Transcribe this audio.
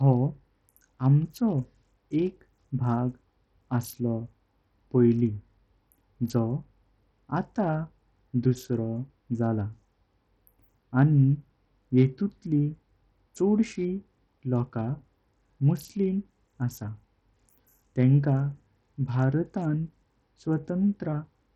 हो आमचो एक भाग असलो पोईली। जे आता दुसरो जाळा आनी येतूटली चोडशी लोका मुस्लिम आसा। जेंका भारता स्वातंत्र